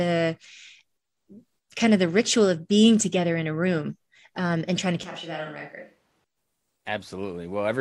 the kind of the ritual of being together in a room um, and trying to capture that on record Absolutely. Well,